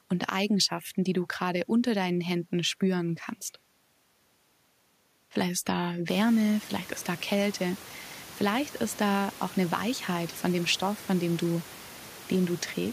und Eigenschaften, die du gerade unter deinen Händen spüren kannst. Vielleicht ist da Wärme, vielleicht ist da Kälte, vielleicht ist da auch eine Weichheit von dem Stoff, von dem du, den du trägst.